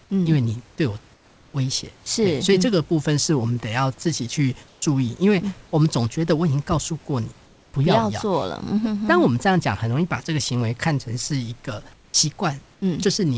嗯，因为你对我威胁，是，所以这个部分是我们得要自己去注意，因为我们总觉得我已经告诉过你不要做了，嗯哼。当我们这样讲，很容易把这个行为看成是一个习惯，嗯，就是你